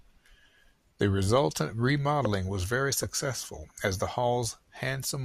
The resultant remodelling was very successful, as the Hall's handsome